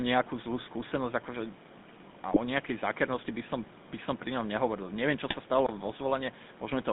nejakú zlú skúsenosť, akože a o nejakej zákernosti by som, by som pri ňom nehovoril. Neviem, čo sa stalo vo zvolenie, môžeme to